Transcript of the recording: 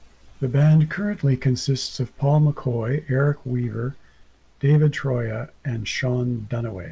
The band currently consists of Paul McCoy, Eric Weaver, David Troia and Sean Dunaway.